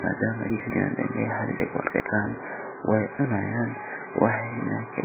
ka hanaqaada. Marka nin haan ag taagan la tuso, waxa uu tilmaamayaa in uu ka qayb qaadanayo howlo muhiim u ah deegaanka sida uruurinta biyaha, ilaalinta nadaafadda, ama xataa hawlo dhaqan oo dhaqaalaha bulshada horumariya.